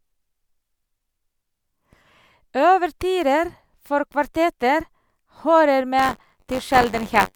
Ouverturer for kvartetter hører med til sjeldenhetene.